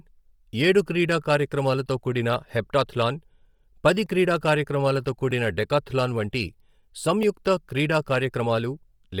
ఏడు క్రీడా కార్యక్రమాలతో కూడిన హెప్టాథ్లాన్, పది క్రీడా కార్యక్రమాలతో కూడిన డెకాథ్లాన్ వంటి సంయుక్త క్రీడా కార్యక్రమాలు